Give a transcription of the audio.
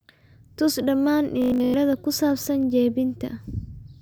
tus dhammaan iimaylada ku saabsan jebinta